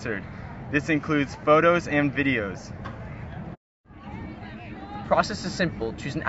This includes photos and videos. The process is simple. Choose an